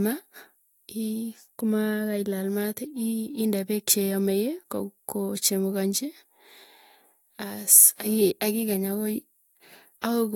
maa ii komaa, kailaal maat inde peek cheyamei. Koo chemukanchi aas akikany akoi akoi